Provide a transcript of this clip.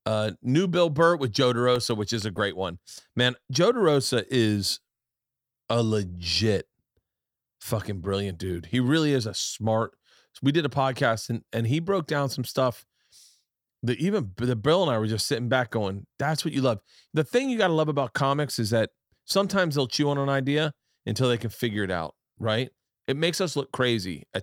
Uh, new Bill Burr with Joe DeRosa, which is a great one. Man, Joe DeRosa is a legit fucking brilliant dude. He really is a smart. We did a podcast and and he broke down some stuff that even the Bill and I were just sitting back going, that's what you love. The thing you got to love about comics is that sometimes they'll chew on an idea until they can figure it out, right? It makes us look crazy at